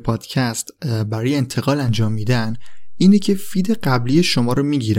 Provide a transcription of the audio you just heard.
پادکست برای انتقال انجام میدن اینه که فید قبلی شما رو میگیرن